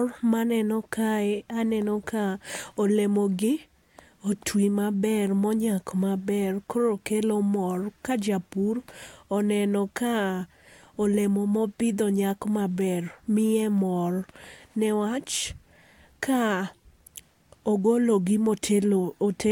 ma aneno ka aneno ka olemo gi otwi ma ber ma onyak ma ber koro kelo mor ka jopur oneno ka olemo ma opidho nyak ma ber miye mor ne wach ka ogolo gi to otero